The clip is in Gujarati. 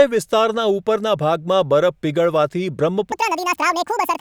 વિસ્તારનાં ઉપરના ભાગમાં બરફ પીગળવાથી બ્રહ્મપુત્રા નદીના સ્રાવને ખૂબ અસર